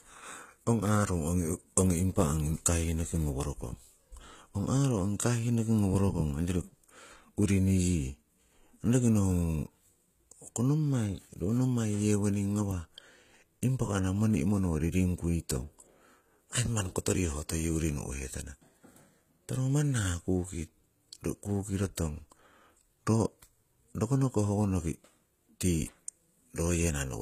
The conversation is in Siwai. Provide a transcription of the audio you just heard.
Ong aarung ongi impa ongi kahihnoki ngoworokong,, ong aarung ongi kahinoki ngoworokong, ongyori yiii urini yii, roki nohungong hoko nommai, ro nommai yewoning ngawah impa ko ana moni'mo nowori ringkuitong, aii manni kotoriho toiyu rinu'hetana, tiko ro manni nahah kuki kukiro tong ro rokonokiko howonoki tii royena nowori